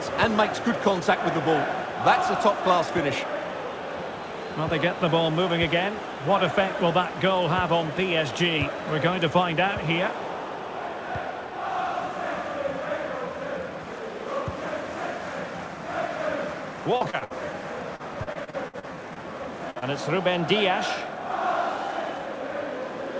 and makes good contact with the ball. That's a top-class finish. Well, they get the ball moving again. What effect will that goal have on PSG? We're going to find out here. Walker. And it's Ruben Dias.